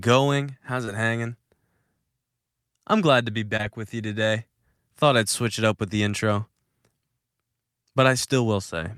going? How's it hanging? I'm glad to be back with you today. Thought I'd switch it up with the intro. But I still will say,